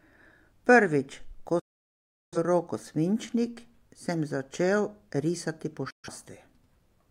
Prvič, ko v roko svinčnik, sem začel risati pošasti.